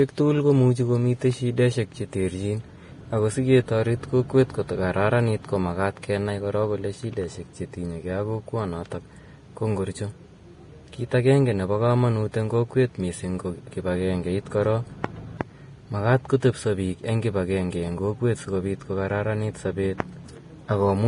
tugul komuchi komitei shideshek che terchin ako siketaret kokwet kokararanit komakat kenai korok shideshek che tinye gei ak kokwanatak ko ngorcho. Kiit agenge nepo kamanuut eng' kokwet missing ko kip agengeit korok. Makat kotepisa piik eng' kipagege eng' kokweet si kopit kokararanit sapet ako much